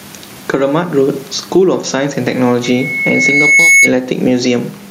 Keramat Road School of Science and Technology and Singapore Philatelic Museum